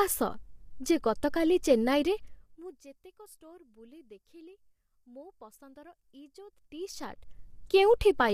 ଯେ ଗତକାଲି ଚେନ୍ନାଇରେ ମୁଁ ଯେତେକ ଷ୍ଟୋର୍ ବୁଲି ଦେଖିଲି ମୋ' ପସନ୍ଦର ଇଜୋଦ୍ ଟି ସାର୍ଟ୍ କେଉଁଠି